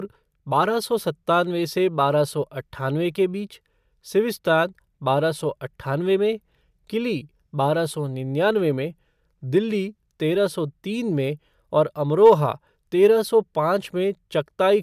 बारह सौ सत्तानवे से बारह सौ अट्ठानवे के बीच, सिविस्तान बारह सौ अट्ठानवे में, किली बारह सौ निन्यानवे में, दिल्ली तेरह सौ तीन में, और अमरोहा तेरह सौ पाँच में चगताई